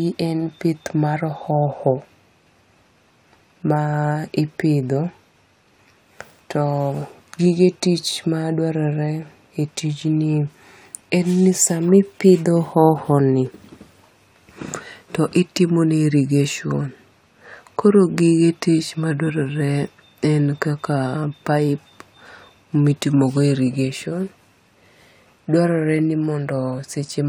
en pith mar hoho. Ma ipidho. To gige tich madwarore e tij ni en nisamipidho hohoni, to itimone irrigation. Koro gige tich madwarore en kaka pipe mitimogo irrigation. Dwarore ni mondo seche